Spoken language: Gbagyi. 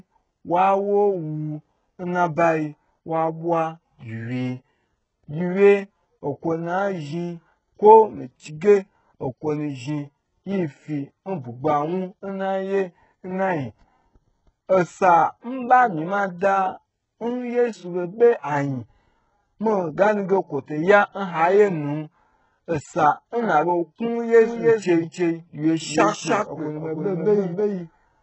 wawowu nnabai wa bwa gyiwyu, gyiwye nkwonunazhi kwo mici gu nkwo na zhin yi fi nbugba wun nnaya nnayin osa nmi ba mi mada n yesu bei ba ayn mi gani ge kwo taye n hayi ye nan osanu na bei knu yesu chei gyiwye shakpe okwo nu be bye n beyiyi